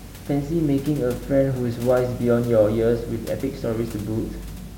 fancy making a friend who is wise beyond your years with epic stories to boot